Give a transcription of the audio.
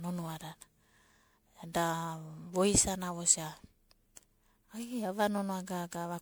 nonoa dada. Ada vo isandia vo sie, "ae ava nonoa gaga